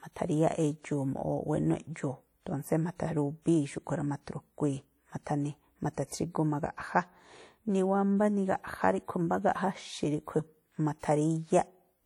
ma̱tha̱ríyáꞌ edxu̱u̱ mu̱ꞌwooꞌ wénú eꞌdxuu̱. Tónsé ma̱tha̱rubíi̱ xúꞌkhui̱ rá, ma̱thru̱kuii̱, ma̱tha̱ni̱, ma̱tha̱tsrigu ma̱gaꞌjá. Niwámbá nigaꞌjá ríꞌkhui̱, mbá gaꞌjáxi̱ ríꞌkhui̱ ma̱tha̱ríyáꞌ